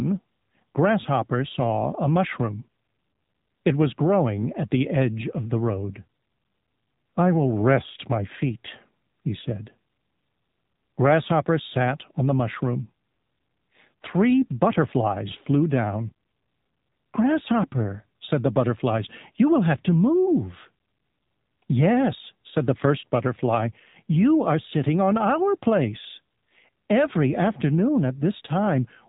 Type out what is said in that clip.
Grasshopper saw a mushroom. It was growing at the edge of the road. I will rest my feet, he said. Grasshopper sat on the mushroom. Three butterflies flew down. Grasshopper, said the butterflies, you will have to move. Yes, said the first butterfly, you are sitting on our place. Every afternoon at this time,